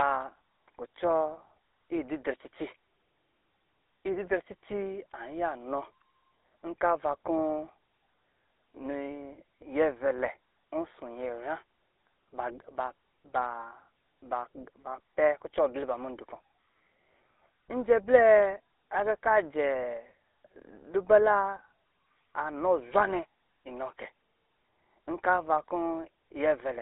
kucɔ ididrɛ cici ididrɛ cici ayiy anɔ nkɔ ava-va kɔ nyɛ vɛlɛ ɔsɔ nyɛra bapɛ kucɔ bliba mudu kɔ njɛ blɛ aga ka jɛ lub ala anɔ zwa nɛ inɔ kɛ nka ava kɔ